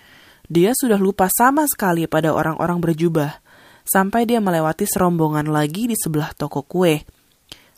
Dia sudah lupa sama sekali pada orang-orang berjubah sampai dia melewati serombongan lagi di sebelah toko kue.